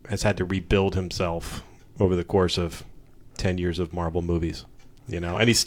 has had to rebuild himself over the course of ten years of Marvel movies. You know, and he